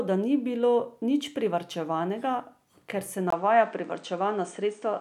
da ni bilo nič privarčevanega, ker se navaja privarčevana sredstva,